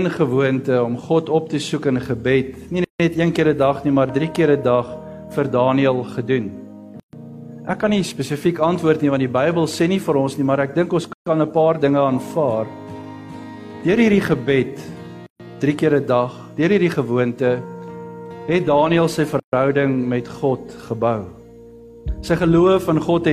gewoonte om God op te soek in gebed, nie net een keer 'n dag nie, maar 3 keer 'n dag vir Daniël gedoen? Ek kan nie spesifiek antwoord nie want die Bybel sê nie vir ons nie, maar ek dink ons kan 'n paar dinge aanvaar. Deur hierdie gebed 3 keer 'n dag, deur hierdie gewoonte het Daniël sy verhouding met God gebou. Sy geloof in God het